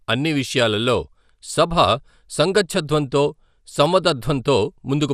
అన్ని విషయాలలో, సభ సంగచ్ఛధ్వంతో, సంవదధ్వంతో ముందుకు